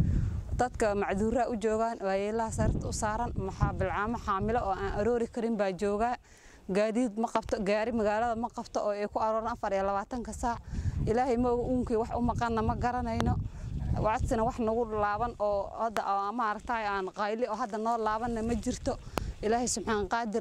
dadka macduuraa u joogaan waayeelaha sarta u saaran maxaa bilcaamo xaamilo oo aan aroori karin baa joogaa gaadiid ma qabto gaari magaalada ma qabto oo ay ku arooran afar iyo labaatanka saac ilaahay mooga uunkii wax u maqanna ma garanayno codsina wax nagu laaban oo hadda ah, maaragtay aan qayli oo hadda noo laabanna ma jirto ilaahay subxaan qaadir